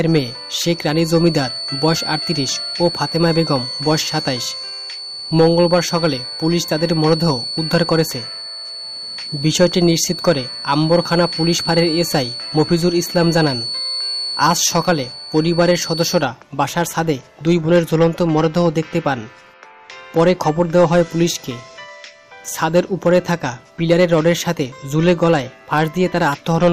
মেয়ে শেখ রানী জমিদার বয়স আটত্রিশ ও ফাতেমা বেগম বয়স সাতাইশ মঙ্গলবার সকালে পুলিশ তাদের মরদেহ উদ্ধার করেছে বিষয়টি নিশ্চিত করে আম্বরখানা পুলিশ ফাঁড়ের এসআই মফিজুর ইসলাম জানান আজ সকালে পরিবারের সদস্যরা বাসার ছাদে দুই বোনের ঝুলন্ত মরদেহ দেখতে পান পরে খবর দেওয়া হয় পুলিশকে ছাদের উপরে থাকা পিলারের রডের সাথে জুলে গলায় ফাঁস দিয়ে তারা আত্মহরণ